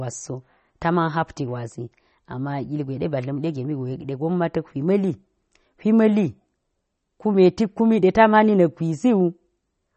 gwaso, ta man hapti gwasi ama ilgwe ɗa badle̱ mɗe gemi go yek de, gomma ta̱k hui ma̱li, hwima̱li kuma tik kumu de